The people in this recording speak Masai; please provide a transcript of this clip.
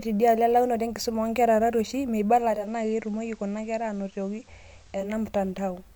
tediaolo elaunoto enkisuma oonkera tarueshi, meibala tenaa ketumoki kuna kera anotiko ena mtandao.